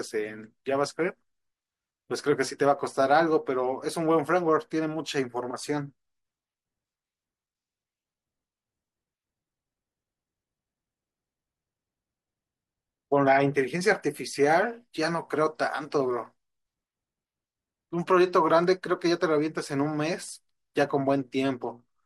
en JavaScript, pues creo que sí te va a costar algo, pero es un buen framework, tiene mucha información. Con la inteligencia artificial ya no creo tanto, bro. Un proyecto grande creo que ya te lo avientas en un mes, ya con buen tiempo.